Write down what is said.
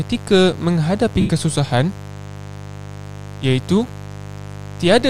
ketika menghadapi kesusahan iaitu tiada